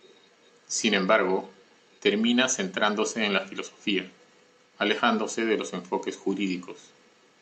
Sin embargo, termina centrándose en la filosofía, alejándose de los enfoques jurídicos.